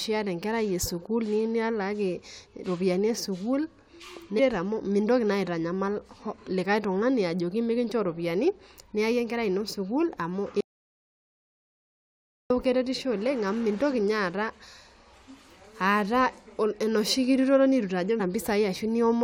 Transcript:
ashu enkerai esukul niyou nilakii iropiani ee sukul na ikiret amu mintoki naa aitanyamal likai tung'ani ajoki mikincho iropiani iya ake enkerai ino sukul amu Neeku keretisho oleng' amu mintoki ninye aata aata enoshi kirutoto nirut ajo impesai ashu